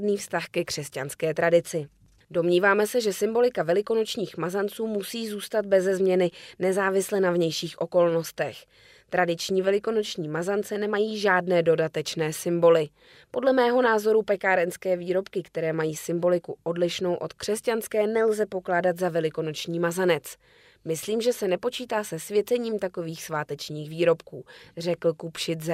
vztah ke křesťanské tradici. Domníváme se, že symbolika velikonočních mazanců musí zůstat beze změny, nezávisle na vnějších okolnostech. Tradiční velikonoční mazance nemají žádné dodatečné symboly. Podle mého názoru pekárenské výrobky, které mají symboliku odlišnou od křesťanské, nelze pokládat za velikonoční mazanec. Myslím, že se nepočítá se svěcením takových svátečních výrobků, řekl Kupšidze.